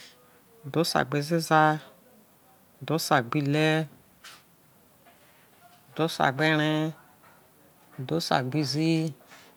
udhosagbezeza, udhosagbihre, udhosagbere udhosagbizii.